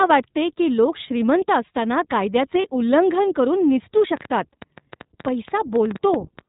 वाटते की लोक श्रीमंत असताना कायद्याचे उल्लंघन करून निसटू शकतात. पैसा बोलतो!